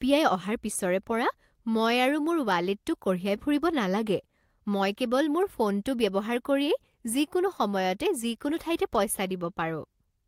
UPI. অহাৰ পিছৰে পৰা মই আৰু মোৰ ৱালেটটো কঢ়িয়াই ফুৰিব নালাগে। মই কেৱল মোৰ ফোনটো ব্যৱহাৰ কৰিয়েই যিকোনো সময়তে যিকোনো ঠাইতে পইচা দিব পাৰোঁ।